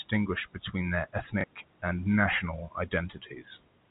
distinguish between their ethnic and national identities.